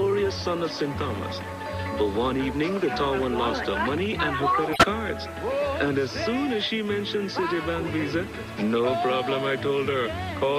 glorious son of St. Thomas, but one evening, the tall one lost her money and her credit cards. And as soon as she mentioned Citibank Visa, no problem, I told her. Call